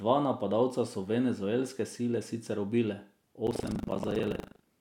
Dva napadalca so venezuelske sile sicer ubile, osem pa zajele.